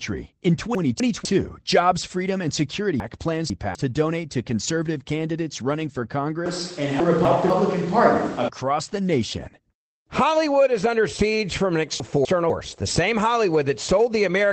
country. In 2022, Jobs, Freedom, and Security PAC plans to donate to conservative candidates running for Congress and help the Republican Party across the nation. Hollywood is under siege from an external force. The same Hollywood that sold the American